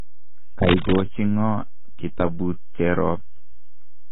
koikochi ng'o kitabut cherop?